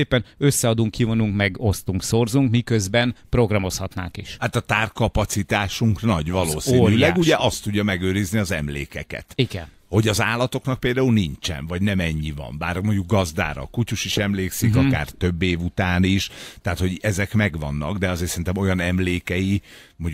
éppen összeadunk, kivonunk, meg osztunk, szorzunk, miközben programozhatnánk is. Hát a tárkapacitásunk nagy valószínűleg, ugye azt tudja megőrizni, megőrizni az emlékeket. Igen hogy az állatoknak például nincsen, vagy nem ennyi van. Bár mondjuk gazdára a kutyus is emlékszik, mm. akár több év után is, tehát hogy ezek megvannak, de azért szerintem olyan emlékei, mondjuk